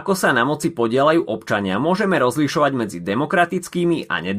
ako sa na moci podielajú občania, môžeme rozlišovať medzi demokratickými a